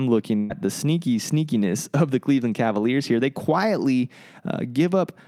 looking at the sneaky sneakiness of the Cleveland Cavaliers here. They quietly uh, give up